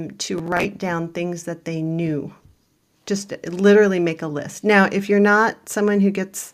to write down things that they knew, just literally make a list. Now, if you're not someone who gets